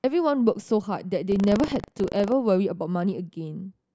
everyone worked so hard that they never had to ever worry about money again